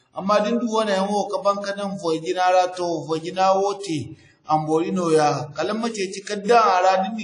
Amma da ni du waneyaŋ wo ka baŋ ka daŋ foy jina ra, toh foy jina wo te a boori nooya kala ni ma ceeci ka daŋ a ra da ni